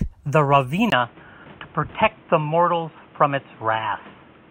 the "Ravena" to protect the mortals from its wrath.